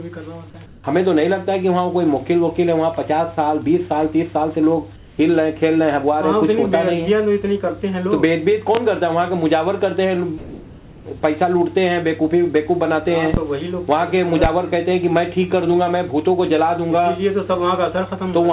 भी करना होता है हमें तो नहीं लगता है कि वहाँ कोई मुक्ल वकील है वहाँ पचास साल बीस साल तीस साल से लोग हिल रहे खेल रहे हैं हवा रहे कुछ होता नहीं है तो इतनी करते हैं लोग तो भेद भेद कौन करता है वहाँ के मुजावर करते हैं पैसा लूटते हैं बेकूफी बेकूफ बनाते हाँ, हैं तो वही लोग वहाँ के मुजावर कहते हैं कि मैं ठीक कर दूंगा मैं भूतों को जला दूंगा ये तो सब वहाँ का असर खत्म तो वहाँ